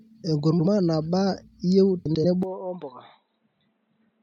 enkurma nabaa iyieu tenebo o mbuka